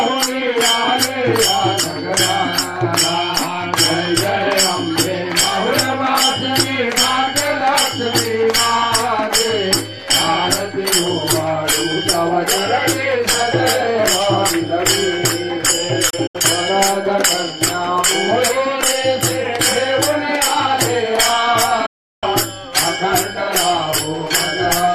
गमन्या भूयो